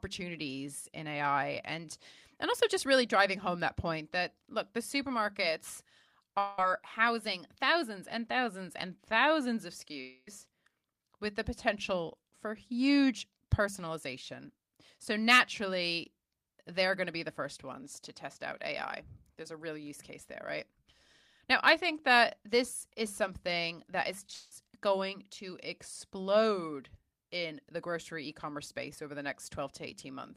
opportunities in AI and and also just really driving home that point that look, the supermarkets are housing thousands and thousands and thousands of SKUs with the potential for huge personalization. So naturally, they're going to be the first ones to test out AI. There's a real use case there, right? Now, I think that this is something that is just going to explode in the grocery e commerce space over the next 12 to 18 months.